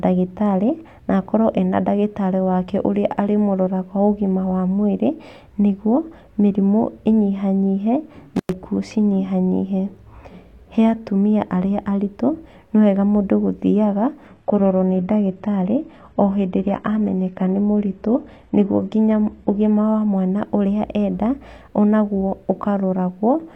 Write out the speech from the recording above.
ndagĩtarĩ, na akorwo ena ndagĩtarĩ wake ũrĩa arĩmũroraga ũgima wa mwĩrĩ, nĩguo, mĩrimũ ĩnyihanyihe, ikuũ cinyihanyihe. He atumia arĩa aritũ, nĩ wega mũndũ gũthiaga, kũrorwo nĩ ndagĩtarĩ, o hĩndĩ ĩrĩa amenyeka nĩ mũritũ, nĩguo nginya ũgima wa mwana ũrĩa e nda, onaguo ũkaroragwo,